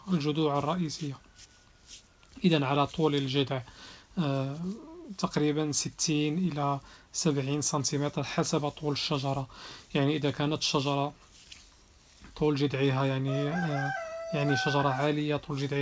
الجذوع الرئيسية إذا على طول الجذع تقريبا 60 إلى 70 سنتيمتر حسب طول الشجرة يعني إذا كانت الشجرة طول جذعها يعني يعني شجرة عالية طول جذعها